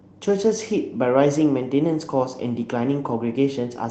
churches hit by rising maintenance cost and declining congregations are